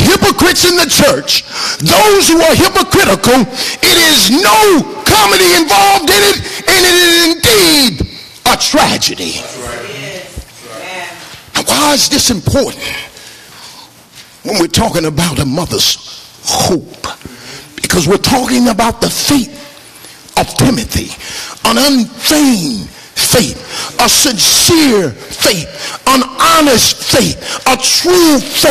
hypocrites in the church, those who are hypocritical, it is no comedy involved in it, and it is indeed a tragedy. Now, why is this important when we're talking about a mother's hope? Because we're talking about the fate of Timothy, an unfeigned faith, a sincere faith, an honest faith, a true faith.